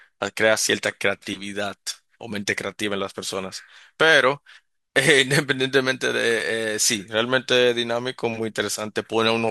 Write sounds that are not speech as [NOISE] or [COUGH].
ah, crea cierta creatividad o mente creativa en las personas. Pero, eh, [LAUGHS] independientemente de, eh, sí, realmente dinámico, muy interesante, pone a uno a